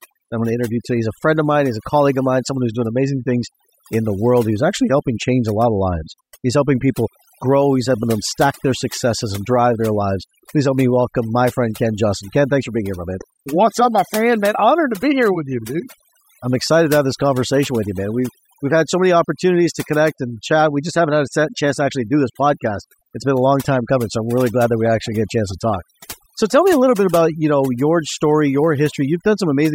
that I'm going to interview today. He's a friend of mine, he's a colleague of mine, someone who's doing amazing things in the world, who's actually helping change a lot of lives. He's helping people grow, he's helping them stack their successes and drive their lives. Please help me welcome my friend, Ken Joslin. Ken, thanks for being here, my man. What's up, my friend, man? Honored to be here with you, dude. I'm excited to have this conversation with you, man. We've we've had so many opportunities to connect and chat. We just haven't had a chance to actually do this podcast. It's been a long time coming, so I'm really glad that we actually get a chance to talk. So tell me a little bit about you know your story, your history. You've done some amazing.